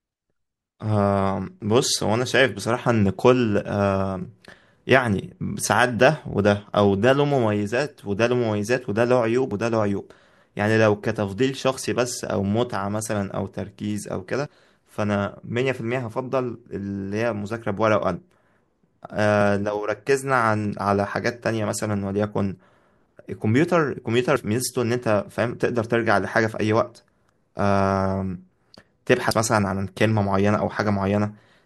آه بص هو انا شايف بصراحة ان كل آه يعني ساعات ده وده او ده له مميزات وده له مميزات وده له عيوب وده له عيوب يعني لو كتفضيل شخصي بس او متعة مثلا او تركيز او كده فانا مية في المية هفضل اللي هي مذاكرة بورقة وقلم آه لو ركزنا عن على حاجات تانية مثلا وليكن الكمبيوتر الكمبيوتر ميزته ان انت فاهم تقدر ترجع لحاجة في اي وقت تبحث مثلا عن كلمة معينة أو حاجة معينة